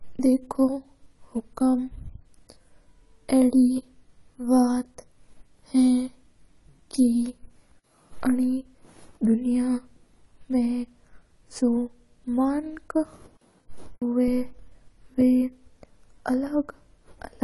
देखो सा हुकूम अडी बात है एनी दुनिया मा मनक हवा जका अलग